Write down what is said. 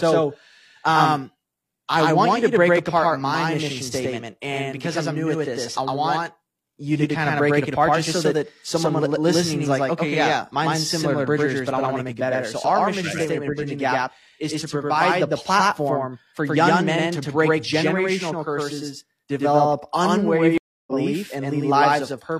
So, um I want you to break apart my mission statement. And because I'm new at this, I want you to kind of break it apart just so that someone li- listening is like, okay, yeah, mine's similar to Bridger's, but I want to make it better. So, our mission right. statement of Bridging the Gap is to provide the platform for young men to break generational curses, develop unwavering belief, and lead lives of